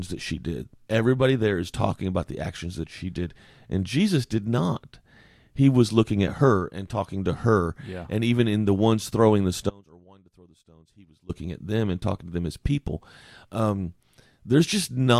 that she did. Everybody there is talking about the actions that she did. And Jesus did not. He was looking at her and talking to her. Yeah. And even in the ones throwing the stones looking at them and talking to them as people. Um, there's just not